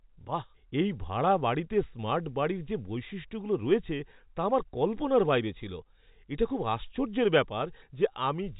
বাহ, এই ভাড়া বাড়িতে স্মার্ট বাড়ির যে বৈশিষ্ট্যগুলো রয়েছে তা আমার কল্পনার বাইরে ছিল। এটা খুব আশ্চর্যের ব্যাপার যে আমি